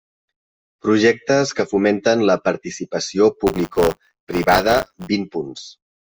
Projectes que fomenten la participació publicoprivada, vint punts.